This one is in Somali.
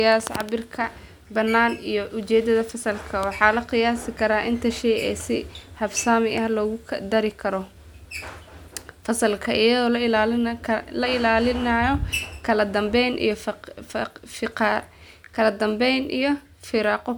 qiyaas cabbirka bannaan, iyo ujeeddada fasalka, waxaa la qiyaasi karaa inta shay ee si habsami ah loogu dari karo fasalkaas iyadoo la ilaalinayo kala dambeyn iyo firaaqo